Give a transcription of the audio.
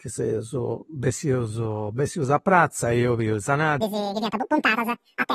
chi seus bessius, bessius a pratza eus biu is anadis chi fiant puntadas a